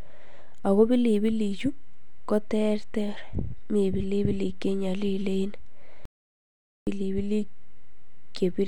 ako pilipilichu ko terter, mi pilipilik che nyalilen pilipilik che